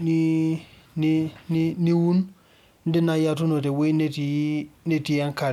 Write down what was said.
niun , indim nai atuuno tewuei netii enkare